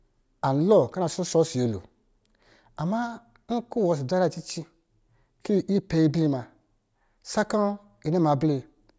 alo ka na shushɔ ɔsɔ̄ nyɛlo ama nkɔ̄ wɔ ɔsɔ̄ dza nyɛnyra wɔ yi cici kɔ̄ yi pɛyi ablɛ yi na sakɔ̄ yi na ma ablɛ yi